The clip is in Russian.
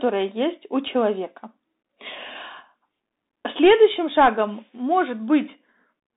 которая есть у человека. Следующим шагом может быть